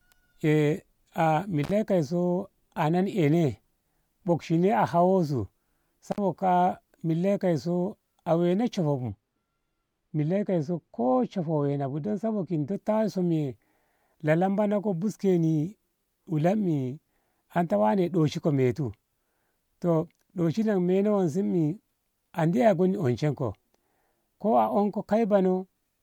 milla kaiso anan ene bokshi ne a hawo su sabo ka a milla kaiso a wena shoho bu milla kaiso ko shoho a wena bu don sabo tasu lalamba na ko biska ne ulanni a ena ta wane ɗoshi ko metu toh doshi na ko meno wonsi e andi eiyo goni onshenko ko a onko kaibono